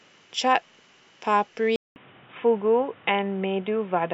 Chaat Papri Fugu and Medu Vada